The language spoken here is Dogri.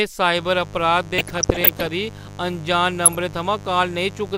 साइबर अपराध दे खतरे करी अनजान नंबरें थमां कॉल नेईं